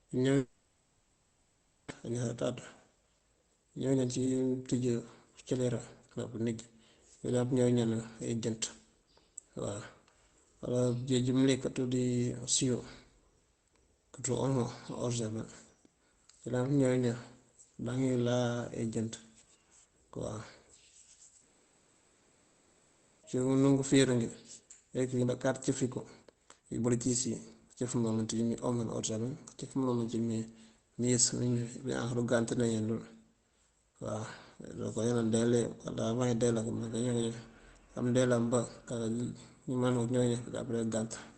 Pëñaw añaţátatum. Pëñaw iñan ací mëënţíj ucáalera uwala uníj mëyëlan pëñaw iñan injënţ waw. Uwala këënjeej mëlik kanţú dí usiw këënţú omo ná odësabël mëyëlan pëñaw iñan këëndaŋ iyëláa injënţ waw. uncí unú ngëëfirëngi leengi këwín bakáaţ cëf iko dí ibol ngëëtíis yi, këëcëf mul ţí omo o odësabel, këëcëf mul ţí mí mëëyës wím mee bañaan kadu gantëna iñan dël. Ruka já nandeela anáwume indeela amëëndee ambá mëëŋal bá pëñaw iñaan këëmaŋ keeñaw iñan apëre këëngant.